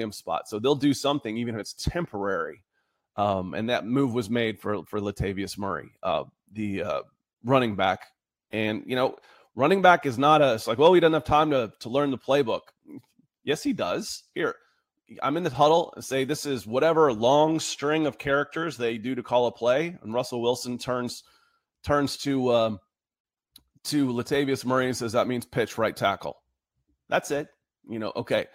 Williams' spot. So they'll do something, even if it's temporary. Um, and that move was made for for Latavius Murray, uh, the uh, running back. And you know, running back is not a. It's like, well, he doesn't have time to to learn the playbook. Yes, he does. Here, I'm in the huddle and say this is whatever long string of characters they do to call a play, and Russell Wilson turns turns to um, to Latavius Murray and says that means pitch right tackle. That's it. You know, okay.